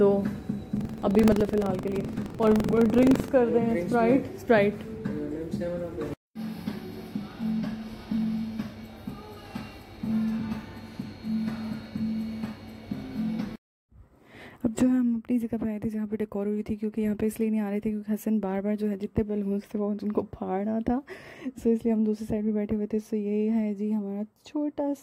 दो अभी मतलब फ़िलहाल के लिए और ड्रिंक्स कर रहे हैं Sprite Sprite seven of them. अब जो है हम अपनी जगह पर आए थे जहाँ पे डेकोर हुई थी क्योंकि यहाँ पे इसलिए नहीं आ रहे थे क्योंकि हसन बार बार जो है जितने बलहूस थे वो उनको फाड़ना था सो इसलिए हम दूसरी साइड भी बैठे हुए थे सो ये है जी हमारा छोटा